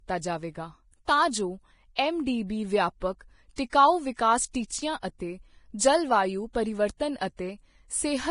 ਦਿੱਤਾ ਜਾਵੇਗਾ, ਤਾਂ ਜੋ ਐੱਮਡੀਬੀ ਵਿਆਪਕ ਟਿਕਾਊ ਵਿਕਾਸ ਟੀਚਿਆਂ ਅਤੇ ਜਲਵਾਯੂ ਪਰਿਵਰਤਨ ਅਤੇ ਸਿਹਤ